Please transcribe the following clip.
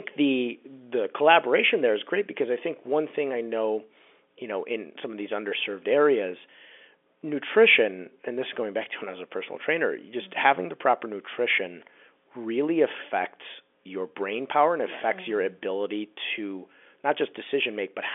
the the collaboration there is great because I think one thing I know, you know, in some of these underserved areas, nutrition, and this is going back to when I was a personal trainer, just mm-hmm. having the proper nutrition really affects your brain power and affects yes. your mm-hmm. ability to not just decision make but